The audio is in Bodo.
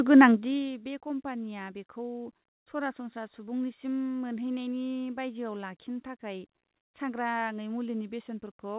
गोनां दि बे कम्पानिया बेखौ सरासनस्रा सुबुंनिसिम मोनहैनायनि बायजोआव लाखिनो थाखाय सांग्राङै मुलिनि बेसेनफोरखौ